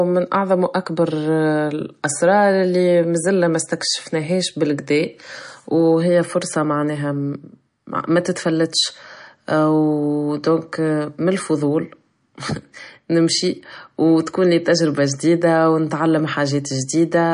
من اعظم و اكبر الاسرار اللي مزلنا مستكشفناهاش بلڨدا و هي فرصة معناها متتفلتش و donc ملفضول نمشي و تكونلي تجربة حديدة و نتعلم حاجات جديدة